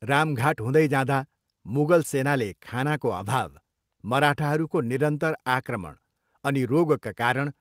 रामघाट हुँदै जाँदा मुगल सेनाले खानाको अभाव, मराठाहरूको निरन्तर आक्रमण अनि रोगका कारण